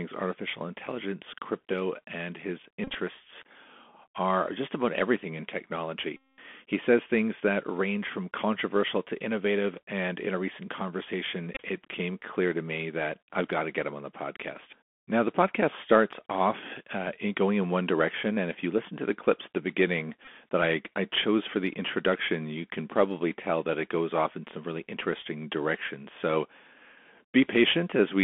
things artificial intelligence, crypto, and his interests are just about everything in technology. He says things that range from controversial to innovative, and in a recent conversation, it came clear to me that I've got to get him on the podcast. Now, the podcast starts off uh, in going in one direction, and if you listen to the clips at the beginning that I, I chose for the introduction, you can probably tell that it goes off in some really interesting directions. So be patient as